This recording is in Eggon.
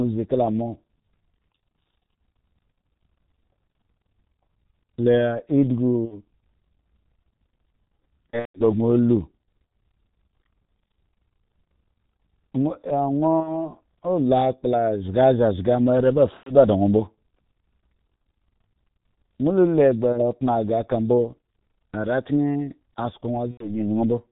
goazi kala mo le idgu egba gon olu a won olu akpla zgazgaga mo are ba fa ulbi de won mbo wonla lu egba la trio aga la ka mbo arechen a sko won yunyuumbo.